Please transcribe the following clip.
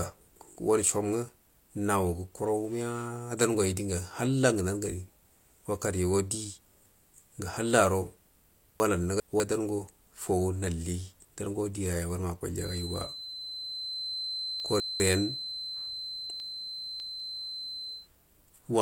wan shom waga nawugə kurau miya didingə hallanu hangani wakadu yago dingu hallara walannu uga dango fowu nalli dango di ayau ganma aku iyaga ga yugo kuren